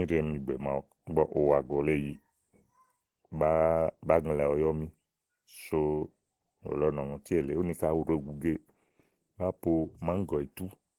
níɖe mi ìgbè màa ù wàgó le yìií màaba ŋlɛ ɔ̀yɔ mi so ùŋò lɔ nɔ̀ ŋɔtí èle úni kayi ù ɖòo gu uge, bàáa po màáŋgɔ ìtú